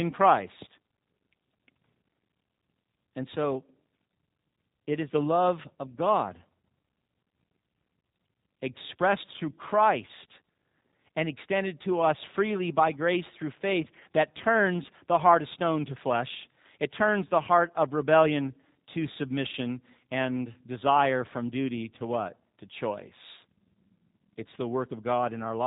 in Christ. And so it is the love of God expressed through Christ and extended to us freely by grace through faith that turns the heart of stone to flesh. It turns the heart of rebellion to submission and desire from duty to what? To choice. It's the work of God in our